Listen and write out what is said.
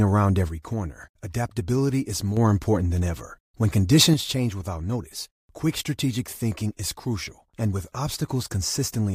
around every corner, adaptability is more important than ever. When conditions change without notice, quick strategic thinking is crucial. And with obstacles consistently